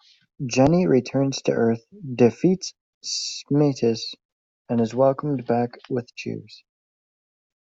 Jenny returns to Earth, defeats Smytus, and is welcomed back with cheers.